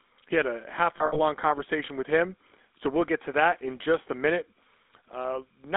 he had a half hour long conversation with him. So we'll get to that in just a minute. Uh,